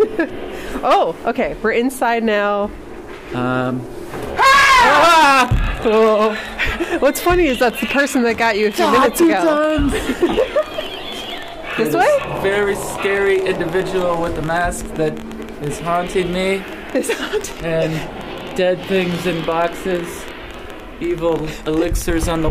Oh, okay. We're inside now. Um. Ah! Oh. What's funny is that's the person that got you a few minutes two ago. Times. this way? Very scary individual with a mask that is haunting me. Is haunting. And dead things in boxes. Evil elixirs on the